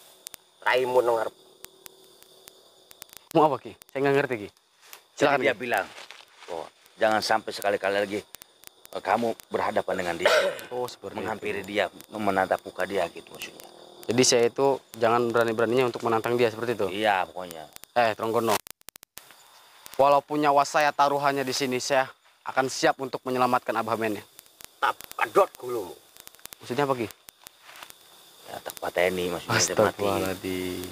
Raimu nang ngarep. Mau apa Ki? Saya nggak ngerti Ki. Silakan. dia bilang, oh, jangan sampai sekali-kali lagi Eh, kamu berhadapan dengan dia oh seperti menghampiri itu. dia menatap muka dia gitu maksudnya jadi saya itu jangan berani-beraninya untuk menantang dia seperti itu iya pokoknya eh Tronggono walaupun nyawa saya taruhannya di sini saya akan siap untuk menyelamatkan Abah Mennya tak nah, padot gulu maksudnya apa Ki? ya tak ini maksudnya mati